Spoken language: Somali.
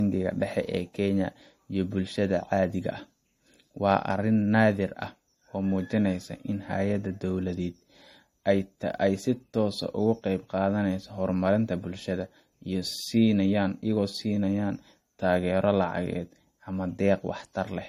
Bankiga Dhexe ee Kenya iyo bulshada caadiga ah. Waa arrin naadir ah oo muujinaysa in hay’adaha dowladda ay si toos ah uga qayb qaadanayso horumarinta bulshada, iyagoo siinaya taageero lacageed ama deeq wax tar leh.